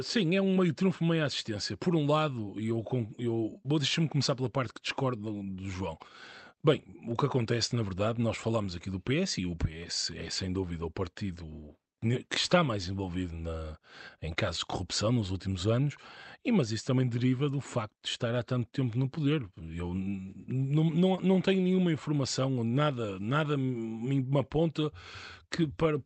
sim, é um meio triunfo, meio assistência. Por um lado, e eu, eu vou deixar-me começar pela parte que discordo do, João. Bem, o que acontece, na verdade, nós falamos aqui do PS e o PS é sem dúvida o partido que está mais envolvido na, em casos de corrupção nos últimos anos, e, mas isso também deriva do facto de estar há tanto tempo no poder. Eu não, não, não tenho nenhuma informação, nada, nada me aponta que para,